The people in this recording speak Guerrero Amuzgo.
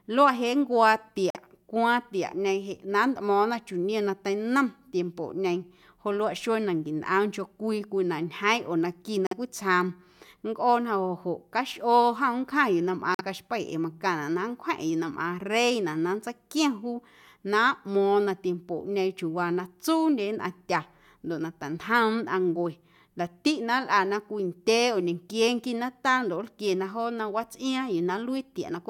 luaꞌ jeꞌ nncuaa tiaꞌ cwaaⁿꞌ tiaꞌñeeⁿ jeꞌ na nntmo̱o̱ⁿna chiuu niom na teinom tiempoꞌñeeⁿ joꞌ luaꞌ xuee na nquinꞌoomncho cwii, cwii na ñjeeⁿ oo na qui na cwitsjoom nncꞌoona joꞌ joꞌ caxꞌoo jom nncjaⁿ yuu na mꞌaaⁿ caxpei ee macaⁿnaꞌ na nncwjeⁿꞌeⁿ yuu na mꞌaaⁿ reina na nntseiquiom juu na nꞌmo̱o̱ⁿ na tiempoꞌñeeⁿ chiuuwaa na tsundye nnꞌaⁿtya ndoꞌ na taꞌntjom nnꞌaⁿncue laꞌtiꞌ na nlꞌana cwindyee oo nquiee nqui nataa ndoꞌ nlquiena joo nnom watsꞌiaaⁿ yuu na nluii tiaꞌ na